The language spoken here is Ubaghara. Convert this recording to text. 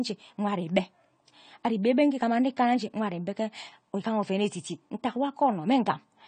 nje ari ikpe ari mbe be nje gam anno ikan nje nga ari ibe igaha oven edit ntak nwa ka onno mme ngam